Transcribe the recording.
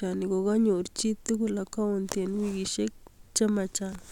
ko ka ko n yoor chii tugul account eng wikisiek che ma chaang